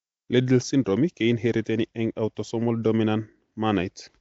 Liddle syndrome keinheriteni eng' autosomal dominant mannait